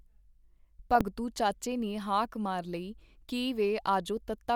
ਭਗਤੂ ਚਾਚੇ ਨੇ ਹਾਕ ਮਾਰ ਲਈ ਕੀ ਵੇ ਆਜੋ ਤੱਤਾ